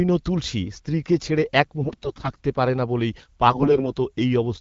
তুলসী স্ত্রীকে ছেড়ে একমুহূর্ত থাকতে পারে না বলেই পাগলের মত এই অবস্থায়